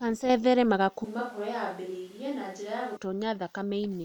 kanca ĩtheremaga kuuma kũrĩa yambĩrĩrie na njĩra ya gũtoonya thakame-inĩ.